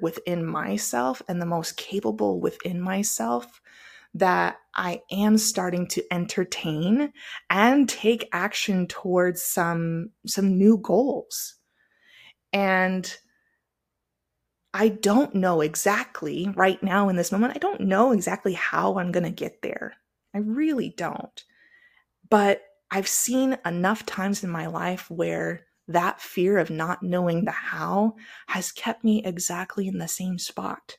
within myself and the most capable within myself that I am starting to entertain and take action towards some some new goals. And I don't know exactly right now in this moment. I don't know exactly how I'm going to get there. I really don't. But I've seen enough times in my life where that fear of not knowing the how has kept me exactly in the same spot.